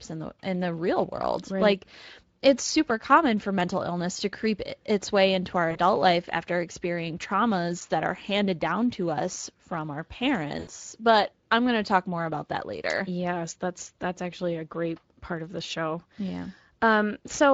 in the in the real world. Right. Like it's super common for mental illness to creep its way into our adult life after experiencing traumas that are handed down to us from our parents. But I'm going to talk more about that later. Yes, that's that's actually a great part of the show. Yeah. Um, so